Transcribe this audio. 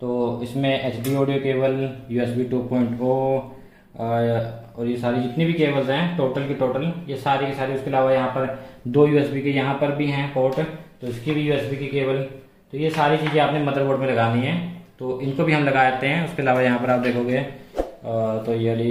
तो इसमें H D audio cable U S B two point O और ये सारी जितनी भी केबल्स हैं टोटल की टोटल ये सारी की सारी उसके अलावा यहाँ पर दो यू एस बी के यहाँ पर भी हैं पोर्ट तो इसकी भी यू एस बी की केबल तो ये सारी चीज़ें आपने मदरबोर्ड में लगानी है तो इनको भी हम लगा देते हैं उसके अलावा यहाँ पर आप देखोगे तो ये वाली